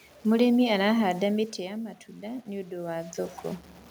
mũrĩmi arahanda mĩtĩ ya matunda nĩũndũ wa thoko